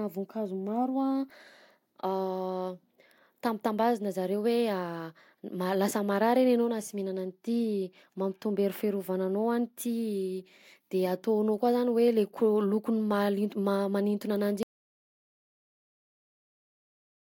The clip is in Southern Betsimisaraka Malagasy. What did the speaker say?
voankazo maro a: tambitambazigna zareo hoe ma- lasa marary anie anao na sy mihinana an'ty, mampitombo hery fiarovana anao any ty; de ataonao koa zany hoe le ko- lokony mahalinto- ma- manintona ananjy